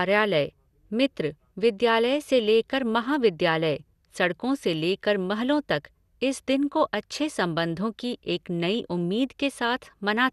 कार्यालय, मित्र, विद्यालय से लेकर महाविद्यालय, सड़कों से लेकर महलों तक इस दिन को अच्छे संबंधों की एक नई उम्मीद के साथ मनाते